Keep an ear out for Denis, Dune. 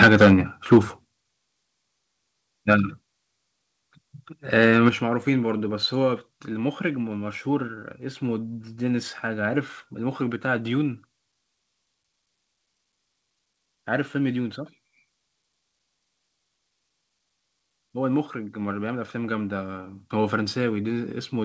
حاجة تانية شوفه لا لا. آه، مش معروفين برضو بس هو المخرج م- مشهور اسمه دينيس حاجة عارف المخرج بتاع ديون عارف فيلم ديون صح؟ هو المخرج اللي بيعمل أفلام جامدة هو فرنساوي دي اسمه